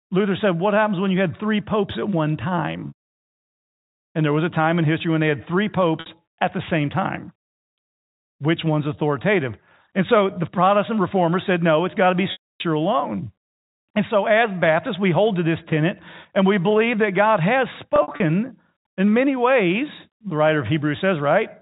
Luther said, What happens when you had three popes at one time? And there was a time in history when they had three popes at the same time. Which one's authoritative? And so the Protestant reformers said, No, it's got to be Scripture alone. And so, as Baptists, we hold to this tenet and we believe that God has spoken in many ways, the writer of Hebrews says, right?